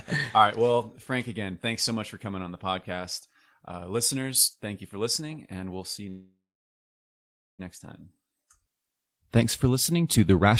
All right. Well, Frank, again, thanks so much for coming on the podcast. Uh, listeners, thank you for listening, and we'll see you next time. Thanks for listening to The Rational